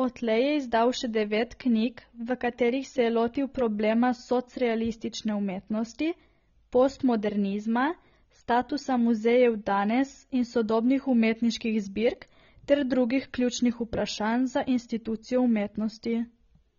Odtlej je izdal še devet knjig, v katerih se je lotil problema socrealistične umetnosti, postmodernizma, statusa muzejev danes in sodobnih umetniških zbirk ter drugih ključnih vprašanj za institucijo umetnosti.